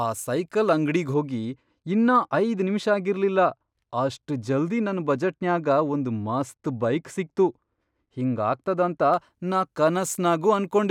ಆ ಸೈಕಲ್ ಅಂಗ್ಡಿಗ್ಹೋಗಿ ಇನ್ನಾ ಐದ್ ನಿಮಿಷಾಗಿರ್ಲಿಲ್ಲಾ ಅಷ್ಟ್ ಜಲ್ದಿ ನನ್ ಬಜೆಟ್ನ್ಯಾಗ ಒಂದ್ ಮಸ್ತ್ ಬೈಕ್ ಸಿಕ್ತು, ಹಿಂಗಾಗ್ತದಂತ ನಾ ಕನಸ್ನಾಗೂ